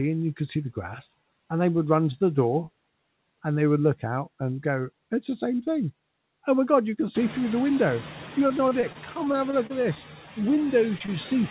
and you can see the grass. And they would run to the door and they would look out and go, it's the same thing. Oh my God, you can see through the window. You have no idea. Come and have a look at this. Windows you see